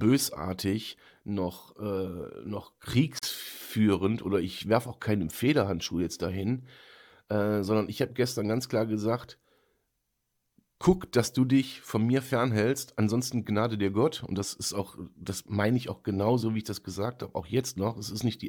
bösartig noch, äh, noch kriegsführend oder ich werfe auch keinen Federhandschuh jetzt dahin, äh, sondern ich habe gestern ganz klar gesagt, guck, dass du dich von mir fernhältst, ansonsten gnade dir Gott. Und das ist auch, das meine ich auch genauso, wie ich das gesagt habe, auch jetzt noch. Es ist nicht die